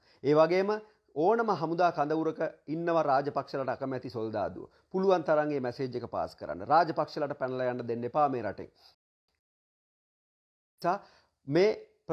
ඒ වගේම ඕනම හමුදා කඳවුරක ඉන්නව රාජපක්ෂලට අකමැති සොල්දාදුව. පුළුවන් තරන්ගේ මැසේජ් එක පාස් කරන්න රාජපක්ෂලට පැනලා යන්න දෙන්න එපා මේ රටේ. මේ